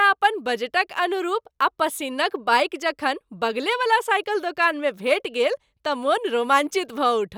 अपन बजटक अनुरूप आ पसिन्न क बाइक जखन बगलेवला साइकिल दोकानमे भेटि गेल तँ मोन रोमांचित भऽ उठल।